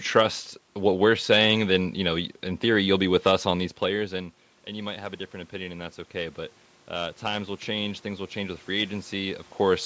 trust what we're saying, then you know, in theory, you'll be with us on these players, and and you might have a different opinion, and that's okay. But uh, times will change, things will change with free agency. Of course,